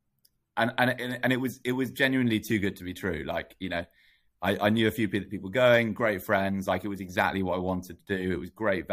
And, and, and it was, it was genuinely too good to be true. Like, you know, I, I knew a few people going, great friends. Like it was exactly what I wanted to do. It was great